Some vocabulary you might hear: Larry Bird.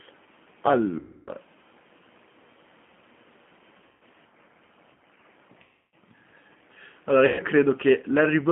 Allora. Allora, credo che Larry